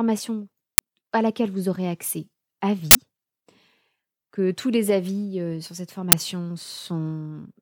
formation à laquelle vous aurez accès à vie, que tous les avis euh, sur cette formation sont